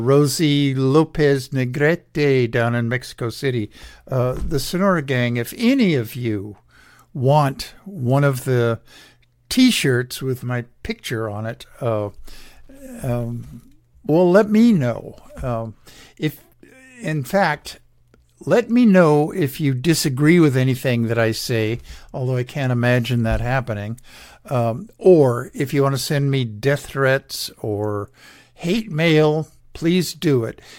Rosie Lopez Negrete down in Mexico City. Uh, the Sonora Gang, if any of you want one of the t shirts with my picture on it, uh, um, well, let me know. Um, if, in fact, let me know if you disagree with anything that I say, although I can't imagine that happening. Um, or if you want to send me death threats or hate mail, please do it.